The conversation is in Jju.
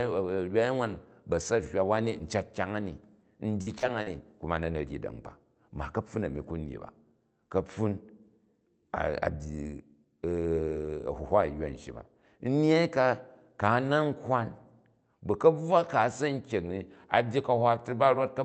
a̱wwai nwan ba sət u̱ hyara wani, n cat kyang an n dyi kyang a ni, kuma na̱ na̱ ryi da̱ nkpa ma kapfin ani ku n dyi ba. Kapfun a bygi ahuhwa ayuwa an shyi ba. Nnyyai ka, ku a nat nkwwam bu ka̱bvwa ka a si u kyrek ni, a byyi ka̱hwa prib ba rot